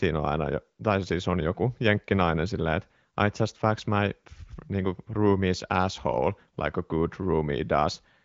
siinä on aina, jo, tai siis on joku jenkkinainen silleen, että I just fax my niin kuin, roomie's asshole like a good roomie does.